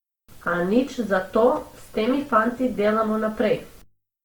A nič za to, s temi fanti delamo naprej.